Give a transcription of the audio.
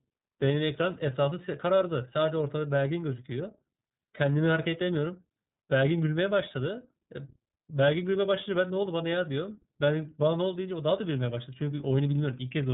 Benim ekran etrafı se- karardı. Sadece ortada Belgin gözüküyor. Kendimi hareket edemiyorum. Belgin gülmeye başladı. E, Belgin gülmeye başlayınca ben ne oldu bana ya diyorum. Ben bana ne oldu deyince o daha da gülmeye başladı. Çünkü oyunu bilmiyorum. İlk kez